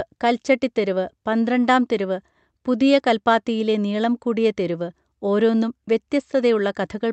കൽച്ചട്ടിത്തെരുവ് പന്ത്രണ്ടാം തെരുവ് പുതിയ കൽപ്പാത്തിയിലെ നീളം കുടിയ തെരുവ് ഓരോന്നും വ്യത്യസ്തതയുള്ള കഥകൾ